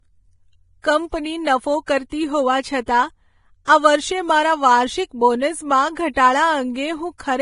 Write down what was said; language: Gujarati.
કંપની નફો કરતી હોવા છતાં, આ વર્ષે મારા વાર્ષિક બોનસમાં ઘટાડા અંગે હું